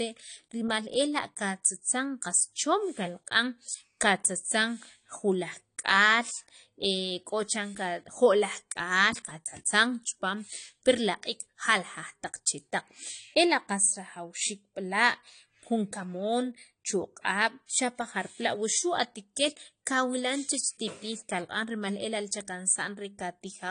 rimal ela' katzatzan qas chom qalaq'an katzatzan ju'laj k'aal k'o chiran jo'laj k'aal katzatzan chipaam pi laq'iik jaljaq taq chetaq ela' qas rajawxiik b'la' jun kamoon choq'ab' xapa' jarpala' wuxu' atikeel kawilan chich tib'iliil kalaq'an rimal ela' li chakansa'n re katijan.